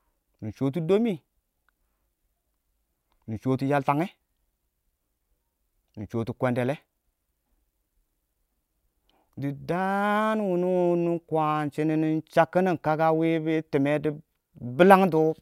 nɪ shɔɔtʊ domi nɪ shɔɔtʊ yaltange nɪ shɔɔtʊ kwendile dɪ daan wini wɔ nɪn kur waan shinin shakkin kaka wɪɪn bɪ tɪmmɛ dɪ bilangtɔ